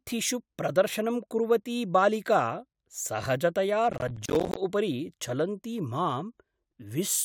वीथिषु प्रदर्शनं कुर्वती बालिका सहजतया रज्जोः उपरि चलन्ती मां